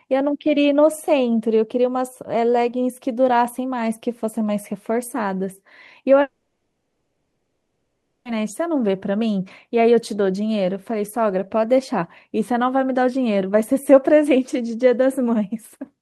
E eu não queria ir no centro, eu queria umas eh, leggings que durassem mais, que fossem mais reforçadas". E eu internet, você não vê para mim? E aí eu te dou dinheiro". Eu falei: "Sogra, pode deixar". E você não vai me dar o dinheiro, vai ser seu presente de Dia das Mães.